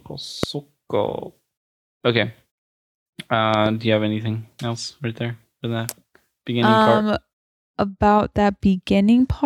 Zuko, Zuko. Okay. Uh, do you have anything else right there for that beginning um, part? About that beginning